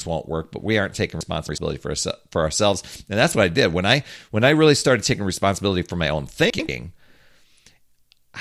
won't work but we aren't taking responsibility for us, for ourselves and that's what I did when I when I really started taking responsibility for my own thinking